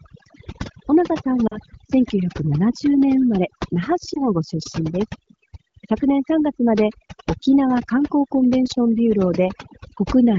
尾長さんは1970年生まれ那覇市のご出身です昨年3月まで沖縄観光コンベンションビューローで国内